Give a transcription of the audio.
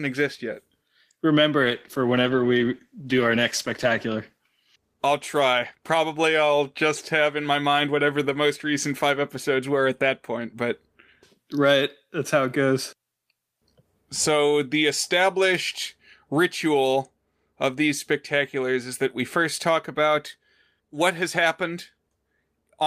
exist yet remember it for whenever we do our next spectacular. I'll try. Probably I'll just have in my mind whatever the most recent five episodes were at that point, but. Right, that's how it goes. So, the established ritual of these spectaculars is that we first talk about what has happened